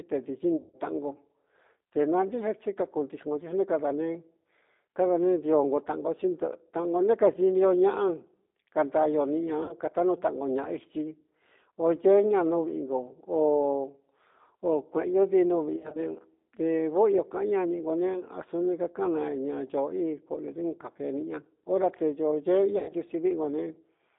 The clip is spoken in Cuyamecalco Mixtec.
te diñi ni taꞌan go tē nantíje tí kakuntikñu ō ntiosí né kada ne káda né ntio ngo taꞌan gō o taꞌan g ō né kasini o ñaꞌa kantaa ño niꞌi ñā katanú taꞌan ko ñāꞌa ichi ō ceé ña nú viꞌi nko o o kuēꞌen io dinú viꞌi ña ne te vóꞌo io kāꞌán ña niꞌi ngo ne a suni kakáꞌan na ña ñoo í koꞌo ō di n ka feniꞌi ña ora te ñōo ñee ia ntiusi viꞌi ngo ne.